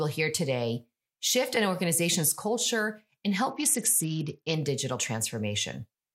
will hear today, shift an organization's culture and help you succeed in digital transformation.